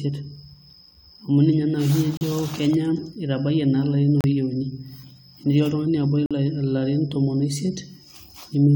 isiet amu ninye najii ejo Kenya eitanayie naa ilarin ooyieuni natii oltung'ani olitabayie ilarin tomon ooisiet nemeeta